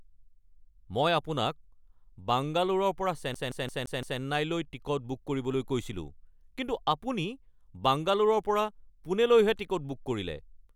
মই আপোনাক বাংগালোৰৰ পৰা চেন্নাইলৈ টিকট বুক কৰিবলৈ কৈছিলোঁ কিন্তু আপুনি বাংগালোৰৰ পৰা পুনেলৈহে টিকট বুক কৰিলে।